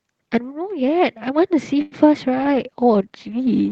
I don't know yet I want to see first right oh geez